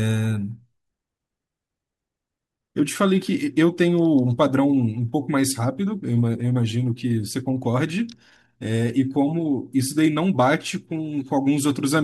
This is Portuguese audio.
Eu te falei que eu tenho um padrão um pouco mais rápido, eu ima- eu imagino que você concorde, é, e como isso daí não bate com, com alguns outros